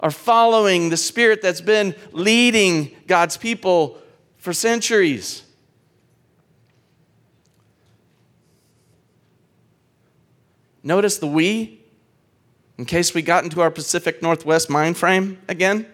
are following the spirit that's been leading God's people for centuries. Notice the we, in case we got into our Pacific Northwest mind frame again.